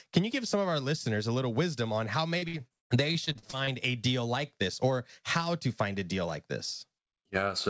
can you give some of our listeners a little wisdom on how maybe they should find a deal like this or how to find a deal like this? Yeah,